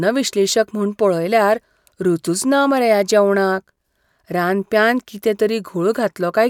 विश्लेशक म्हूण पळयल्यार रूचूच ना मरे ह्या जेवणाक. रांदप्यान कितें तरी घोळ घातलो काय